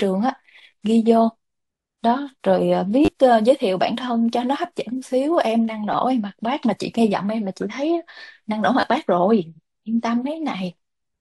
trường á ghi vô đó rồi ờ, viết ờ, giới thiệu bản thân cho nó hấp dẫn xíu em năng nổ em hoạt bát mà chị nghe giọng em là chị thấy năng nổ hoạt bát rồi yên tâm mấy này